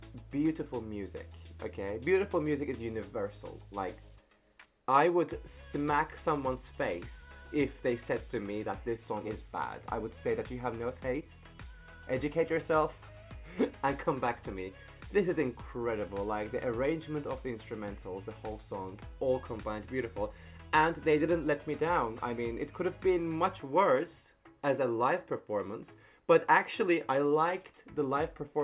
beautiful music, okay? Beautiful music is universal. Like, I would smack someone's face if they said to me that this song is bad. I would say that you have no taste, educate yourself, and come back to me. This is incredible, like the arrangement of the instrumentals, the whole song, all combined beautiful. And they didn't let me down. I mean, it could have been much worse, as a live performance, but actually I liked the live performance